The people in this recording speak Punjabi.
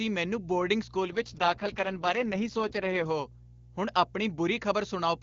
ਮੈਨੂੰ ਬੋਰਡਿੰਗ ਸਕੂਲ ਵਿੱਚ ਦਾਖ਼ਲ ਕਰਨ ਬਾਰੇ ਨਹੀਂ ਸੋਚ ਰਹੇ ਹੋ ਹੁਣ ਆਪਣੀ ਬੁਰੀ ਖ਼ਬਰ ਸੁਣਾਓ